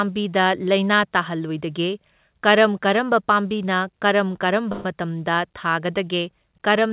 ꯄꯥꯝꯕꯤꯗ ꯂꯩꯅ ꯇꯥꯍꯜꯂꯣꯏꯗꯒꯦ, ꯀꯔꯝ ꯀꯔꯝꯕ ꯄꯥꯝꯕꯤꯅ ꯀꯔꯝ ꯀꯔꯝꯕ ꯃꯇꯝꯗ ꯊꯥꯒꯗꯒꯦ, ꯀꯔꯝꯅ